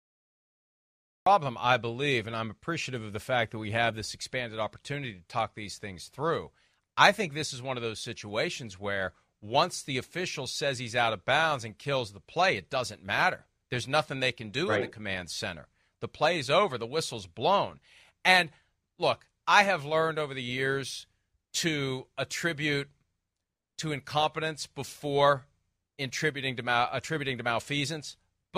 problem, I believe, and I'm appreciative of the fact that we have this expanded opportunity to talk these things through. I think this is one of those situations where once the official says he's out of bounds and kills the play, it doesn't matter. There's nothing they can do right. in the command center. The play's over, the whistle's blown. And look, I have learned over the years to attribute to incompetence before attributing to mal- attributing to malfeasance.